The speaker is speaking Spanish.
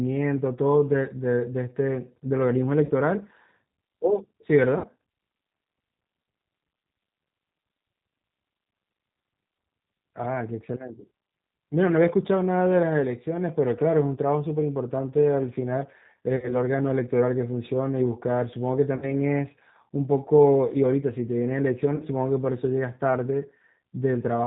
procedimiento, todo de, de- de este, del organismo electoral. Oh. Sí, ¿verdad? Ah, qué excelente. Bueno, no había escuchado nada de las elecciones, pero claro, es un trabajo súper importante al final eh, órgano electoral que funcione y buscar. Supongo que también es un poco, y ahorita si te vienen elecciones, supongo que por eso llegas tarde del trabajo,